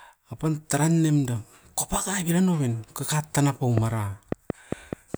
apan taran nem da kopakai bira noven. Kakat tanapau mara,